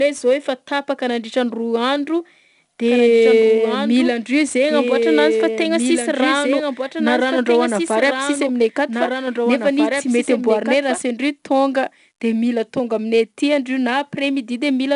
zao efa tapaka nandritran'ny roa andro de mila andrio zahay hagnamboatra anazy fa tena sisy rano, na rano andrahoàna vary aby sisy aminay akato fa nefany i tsy mety amboarinay raha tsy andrio tonga! De mila onga aminay aty andrio na après midi de mila